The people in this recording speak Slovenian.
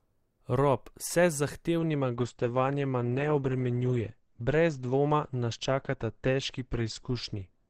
Rob se z zahtevnima gostovanjema ne obremenjuje: 'Brez dvoma nas čakata težki preizkušnji.